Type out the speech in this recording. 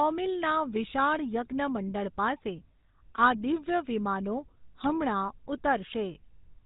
સૌમીલના વિશાળ યજ્ઞ મંડળ પાસે, આ દિવ્ય વિમાનો હમણાં ઉતરશે.